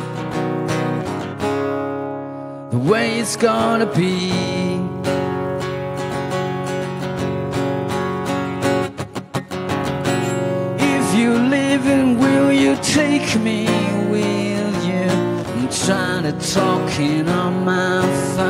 the way it's gonna be. If you live leaving, will you take me? Will you? I'm trying to talk in on my